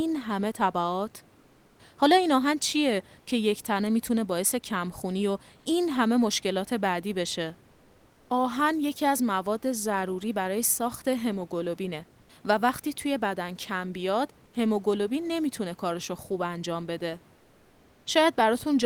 این همه طبعات حالا این آهن چیه که یک تنه میتونه باعث کمخونی و این همه مشکلات بعدی بشه؟ آهن یکی از مواد ضروری برای ساخت هموگلوبینه و وقتی توی بدن کم بیاد هموگلوبین نمیتونه کارشو خوب انجام بده. شاید براتون